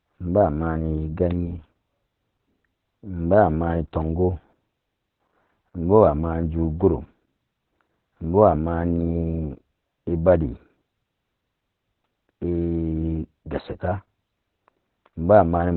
immba mani ganye imba mani tonge imbawa manju grom imba mani ibali ii gashaka imba mani